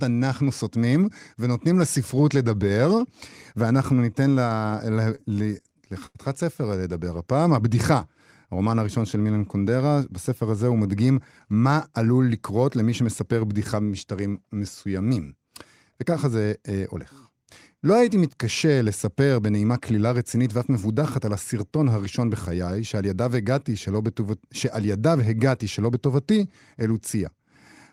אנחנו סותמים ונותנים לספרות לדבר, ואנחנו ניתן לחתיכת ספר לדבר. הפעם הבדיחה. הרומן הראשון של מילן קונדרה, בספר הזה הוא מדגים מה עלול לקרות למי שמספר בדיחה במשטרים מסוימים. וככה זה אה, הולך. לא הייתי מתקשה לספר בנעימה כלילה רצינית ואף מבודחת על הסרטון הראשון בחיי, שעל ידיו הגעתי שלא, בטוב... שעל ידיו הגעתי שלא בטובתי, אל הוציאה.